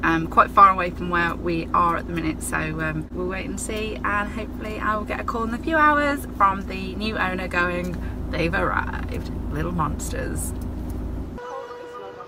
um, quite far away from where we are at the minute. So um, we'll wait and see. And hopefully I will get a call in a few hours from the new owner going, they've arrived, little monsters.